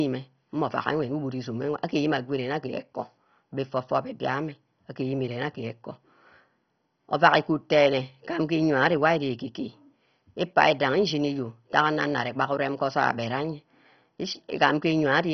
mmeh mmeh ovack ewnwe uwhoru mme izome ewnwe agaer mmeh ago irenna ke ikoh orfom ibia ameh agear mmeh irene ke eko ovack igod dench gam iyoi ameh ke eye-geh ikpai idaghi nshini yor ntagha anor-nor arear gba urem ge osoil abeh anye, igam nge iyoi arear